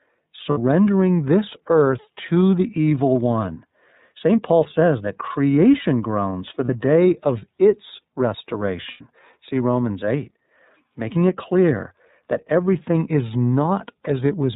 surrendering this earth to the evil one. St. Paul says that creation groans for the day of its restoration. See Romans 8, making it clear that everything is not as it was